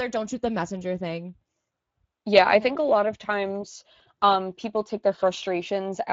don't shoot the messenger thing. Yeah, I think a lot of times um, people take their frustrations